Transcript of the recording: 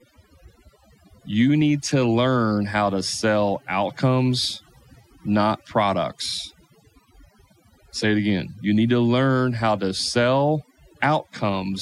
You need to learn how to sell outcomes, not products. Say it again. You need to learn how to sell outcomes